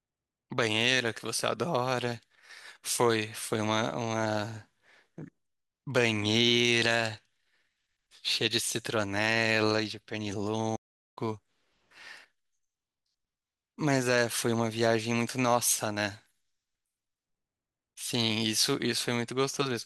Banheira que você adora. Foi, foi uma, uma banheira cheia de citronela e de pernilongo. Mas é, foi uma viagem muito nossa, né? Sim, isso, isso foi muito gostoso mesmo.